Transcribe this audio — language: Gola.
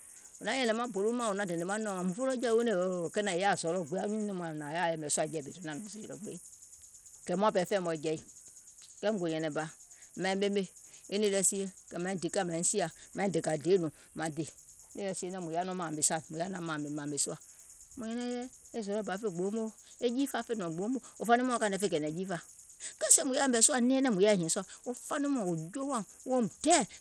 muȧŋ pɛɛ fɛɛ̀ mɔ̀ɛ̀ jɛi, kɛɛ muŋ gò nyɛ̀nɛ̀ŋ bȧ, maiŋ ɓemè e nìì lɛ sie kɛ̀ mȧiŋ dikȧ, mȧiŋ sìȧ mȧiŋ dèkȧ deè nùùŋ mȧŋ dè, nìì lɛ sie nɔŋ mùŋ yaȧ nɔŋ mȧȧmè sùȧ, mùŋ nyɛnɛŋ yɛi ke jiifȧa fè nɔ̀ŋ gboo moo, wo faniŋ mɔɔ̀ŋ kȧnɔ̀ɔŋ fè kɛ̀ɛ̀nɛ̀ŋ jiifȧa, kɛɛ sèè mùŋ yaȧ yɛ̀mɛ̀ sùȧ nɛɛnɛŋ mùŋ yȧìŋ hìȧŋ sùȧ, wo faniŋ mɔɔ̀ŋ wo joowȧùm woum dɛɛ̀,